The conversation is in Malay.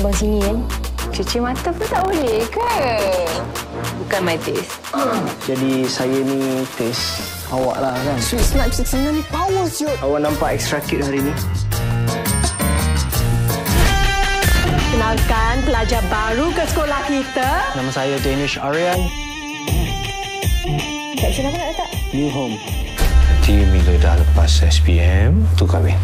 sini, kan? Cuci mata pun tak boleh ke? Bukan my taste. Jadi saya ni taste awak lah kan? Sweet snipes sebenarnya ni power siut. Awak nampak extra cute hari ni. pelajar baru ke sekolah kita. Nama saya Danish Aryan. Caption apa nak letak? New home. Nanti bila dah lepas SPM, tu kahwin.